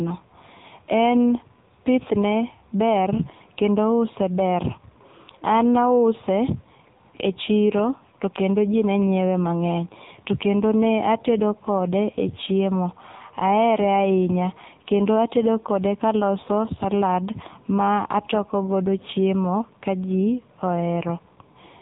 En pidhne ber kendo use ber. An nause e chiro to kendo ji ne nyiewe mang'eny. To kendo ne atedo kode e chiemo. Ahere ahinya kendo atedo kode kaloso salad ma toko godo chiemo ka ji ohero.